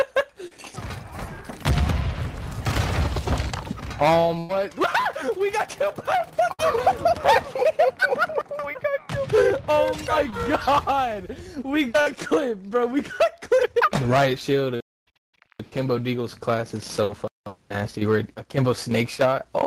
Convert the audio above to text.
um, what? we got killed by a fucking... we got Oh my god! We got clipped, bro. We got clipped. riot shield. Kimbo Deagle's class is so fucking nasty. a Kimbo snake shot.